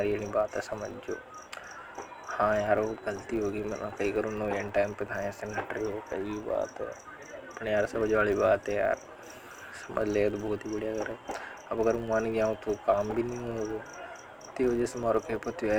मारी यह बात समझ जो हां यार वह गलती होगी मैंने कई। पर नोएन टाइम पर था यह सेनेटर होकर यह बात है पर यह सब ज्यादा यह बात है यार समझ लेंगे बहुत ही बड़ी है अब। अगर मुझे नहीं आओ तो काम भी नहीं होगा तो यह जैसे मारों के पत्य है